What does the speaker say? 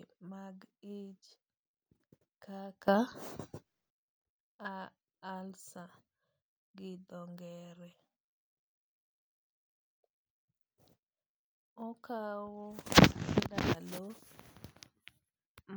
mag ich kaka ulcer gi dho ngere. Okaw ndalo